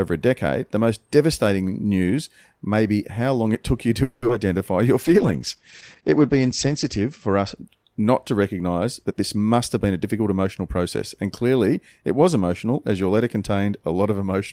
over a decade, the most devastating news may be how long it took you to identify your feelings. It would be insensitive for us not to recognise that this must have been a difficult emotional process, and clearly it was emotional, as your letter contained a lot of emotional